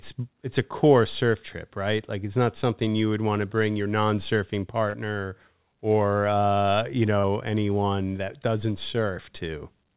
it's it's a core surf trip, right? Like it's not something you would want to bring your non-surfing partner or uh, you know anyone that doesn't surf to.